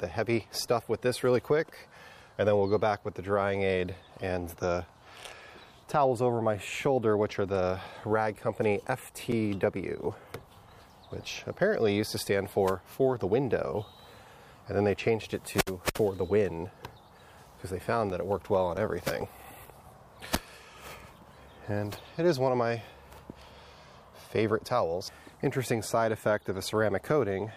the heavy stuff with this really quick, and then we'll go back with the drying aid and the towels over my shoulder, which are the Rag Company FTW, which apparently used to stand for For the Window, and then they changed it to For the Win because they found that it worked well on everything. And it is one of my favorite towels. Interesting side effect of a ceramic coating